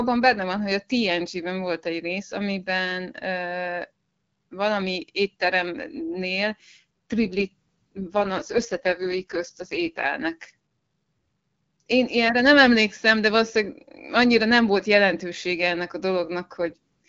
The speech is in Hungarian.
abban benne van, hogy a TNG-ben volt egy rész, amiben ö, valami étteremnél triblit van az összetevői közt az ételnek. Én ilyenre nem emlékszem, de valószínűleg annyira nem volt jelentősége ennek a dolognak, hogy